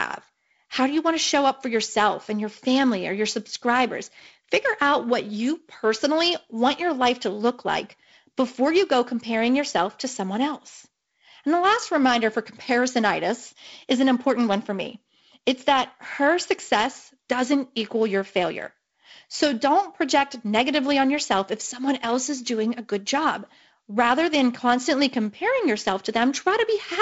have. How do you want to show up for yourself and your family or your subscribers? Figure out what you personally want your life to look like before you go comparing yourself to someone else. And the last reminder for comparisonitis is an important one for me. It's that her success doesn't equal your failure. So don't project negatively on yourself if someone else is doing a good job. Rather than constantly comparing yourself to them, try to be